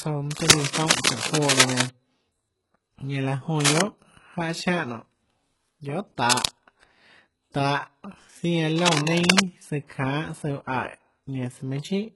tsouã mønâ tøhê líã zoúnhã çiónhå çuoã laã nenã ñanã laã jonã guiohà jáhã siáhã nonê guiohà tahå tahå zianã liónã neinâ søã çaønâ søã guã aíhå ñanã søã meinhâ chíhà